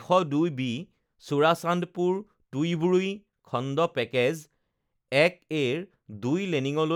১০২ B Churachandpur Tuivai খণ্ড package ১এ ৰ ২ লেনিং